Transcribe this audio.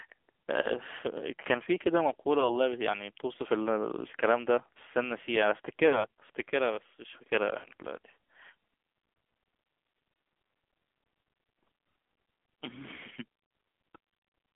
آه، ف- كان في كده مقولة بت- يعني بتوصف ال- الكلام ده بس أنا نسيها أفتكرها أفتكرها بس مش فاكرها يعني دلوقتي